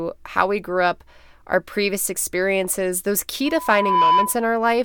how we grew up, our previous experiences, those key defining moments in our life